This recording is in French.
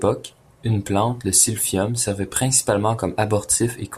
époque, une plante le silphium servait principalement comme abortif et